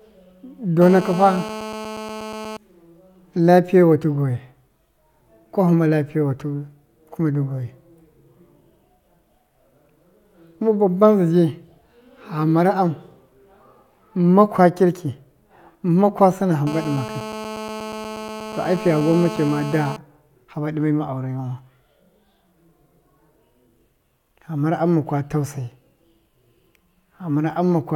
Donakɨ fa lapiye watɨ goyɨ kwahɨma lappiyewatɨ kuma dɨgoyi, kuma babbanza ji fa mara an ma kwa kirki makwa sɨnaka hamba ɗɨmakɨ to ai fɨya gwammace ma da faba ɗɨmɨma aurayuma fa mara an makwa tau sayi, fa mara an makwa